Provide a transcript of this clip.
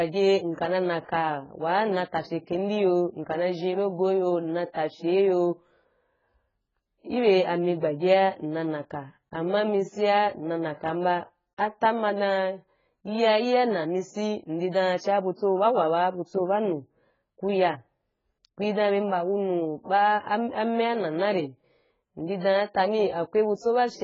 bɛgye, nka nɛ ka wa’a nna ta pyeken ndi yu, nka na zhi rogo, iyu nna ta pye iyu ibe ame bagye nna na ka. Amma amesi nna na kam ba, atan ma dɛn iya iya’a namesi, nde dɛn ciya butso ba wa ba, abutso ba’nu, ku y. Kui dan be mbɛn wunu ba ame wa na na ire? Nde dan atami, akwai butso wa fye